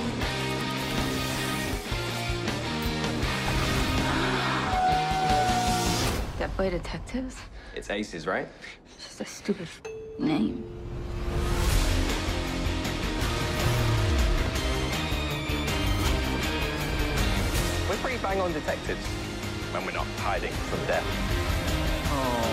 Dead Boy Detectives? It's Aces, right? It's just a stupid name. pretty bang on detectives when we're not hiding from death. Aww.